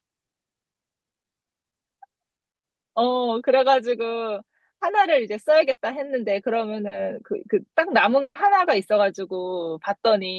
어 그래가지고 하나를 이제 써야겠다 했는데 그러면은 그 그 딱 남은 게 하나가 있어가지고 봤더니